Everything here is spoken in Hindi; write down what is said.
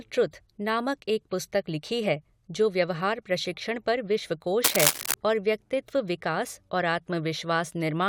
ट्रुथ' नामक एक पुस्तक लिखी है जो "व्यवहार प्रशिक्षण पर विश्वकोश है और व्यक्तित्व विकास और आत्मविश्वास निर्माण